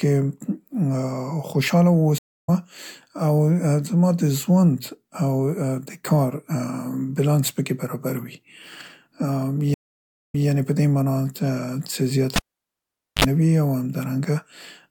کې م ا خوشحاله واوسمه، زما د ژوند او کار بیلانس په کې برابر وي.ا یعنې په دې معنا ت چې زیاته نه وي او همدارنګه